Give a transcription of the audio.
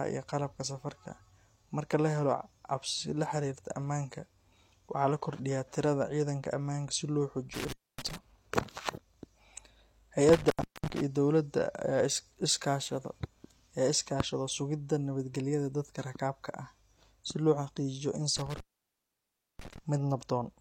iyo qalabka safarka. Marka la helo cabsi la xiriirta ammaanka, waxaa la kordhiyaa tirada ciidanka ammaanka si loo xoojiyo Hay’adaha ee dowladda ayaa iska kaashado sugidda nabadgelyada dadka rakaabka ah si loo xaqiijiyo in mid nabdoon.